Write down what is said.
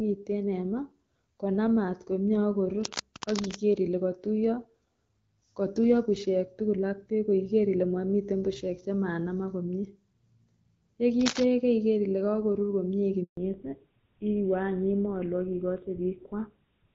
kiten en maa konamat komnye ak korur ak iker ilee kotuiyo bushek tukul ak beek ikeer ilee momiten bushek chemanamak komnye, yeityo yeker ilee kokorur komnye kimnyet iwee any imolu ak ikochi biik kwam.